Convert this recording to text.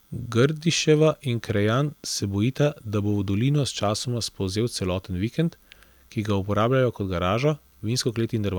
Grdiševa in Krejan se bojita, da bo v dolino sčasoma spolzel celoten vikend, ki ga uporabljajo kot garažo, vinsko klet in